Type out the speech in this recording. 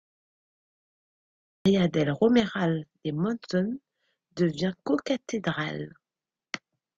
María del Romeral de Monzón devient cocathédrale.